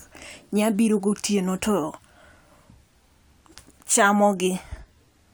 nya biro gotieno to chamo gi